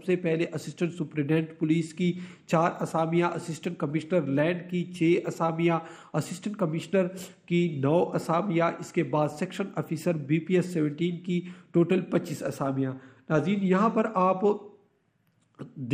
सबसे पहले assistant superintendent police की चार असामियाँ असिस्टेंट कमिश्नर लैंड की छः असामियाँ असिस्टेंट कमिश्नर की नौ असामियाँ इसके बाद section officer B P S की टोटल पच्चीस असामियाँ नाजीन यहाँ पर आप